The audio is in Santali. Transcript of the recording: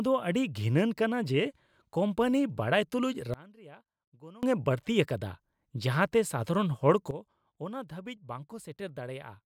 ᱟᱹᱰᱤ ᱜᱷᱤᱱᱟᱱ ᱠᱟᱱᱟ ᱡᱮ ᱠᱳᱢᱯᱟᱱᱤ ᱵᱟᱰᱟᱭ ᱛᱩᱞᱩᱡ ᱨᱟᱱ ᱨᱮᱭᱟᱜ ᱜᱚᱱᱚᱝᱼᱮ ᱵᱟᱹᱲᱛᱤ ᱟᱠᱟᱫᱟ ᱡᱟᱦᱟᱛᱮ ᱥᱟᱫᱷᱟᱨᱚᱱ ᱦᱚᱲ ᱠᱚ ᱚᱱᱟ ᱦᱟᱹᱵᱤᱡ ᱵᱟᱝᱠᱚ ᱥᱮᱴᱮᱨ ᱫᱟᱲᱮᱭᱟᱜ